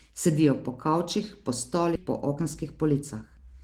Sedijo po kavčih, po stolih, po okenskih policah.